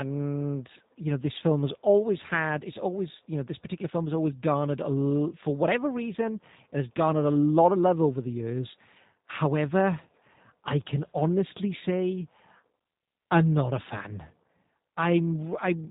And, you know, this film has always had, it's always, you know, this particular film has always garnered, a, for whatever reason, it has garnered a lot of love over the years. However, I can honestly say I'm not a fan. I'm I